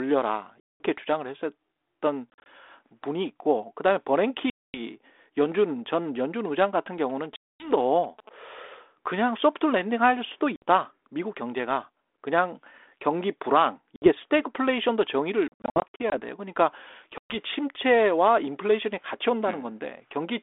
올려라 이렇게 주장을 했었던 분이 있고 그다음에 버냉키 연준 전 연준 의장 같은 경우는 지금도 그냥 소프트 랜딩 할 수도 있다 미국 경제가 그냥 경기 불황 스태그플레이션도 정의를 명확히 해야 돼요. 그러니까 경기 침체와 인플레이션이 같이 온다는 음. 건데 경기